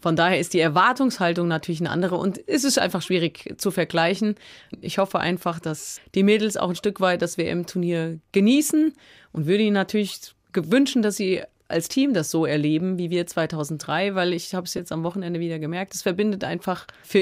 Von daher ist die Erwartungshaltung natürlich eine andere und es ist einfach schwierig zu vergleichen. Ich hoffe einfach, dass die Mädels auch ein Stück weit das WM-Turnier genießen und würde ihnen natürlich wünschen, dass sie als Team das so erleben, wie wir 2003, weil ich habe es jetzt am Wochenende wieder gemerkt, es verbindet einfach für